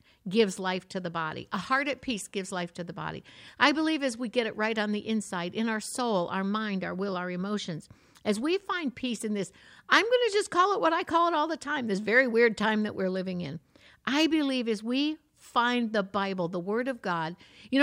gives life to the body. A heart at peace gives life to the body. I believe as we get it right on the inside, in our soul, our mind, our will, our emotions, as we find peace in this, I'm going to just call it what I call it all the time this very weird time that we're living in. I believe as we find the Bible, the Word of God, you